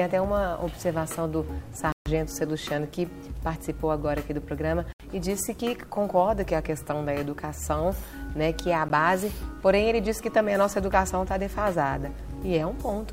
até uma observação do sargento Celuciano, que participou agora aqui do programa, e disse que concorda que é a questão da educação, né, que é a base, porém ele disse que também a nossa educação está defasada. E é um ponto,